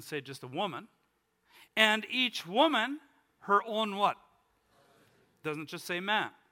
say just a woman. And each woman her own what? Doesn't just say man.